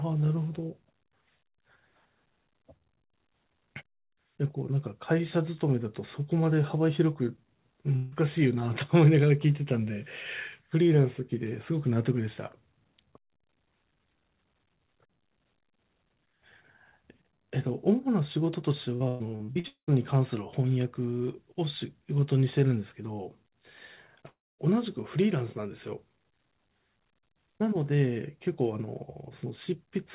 あ、なるほど。いや、こう、なんか会社勤めだとそこまで幅広く難しいよなと思いながら聞いてたんで、フリーランス好きですごく納得でした。えっと、主な仕事としては、あの、美術に関する翻訳を仕事にしてるんですけど、あ同じくフリーランスなんですよ。なので、結構あの、その執筆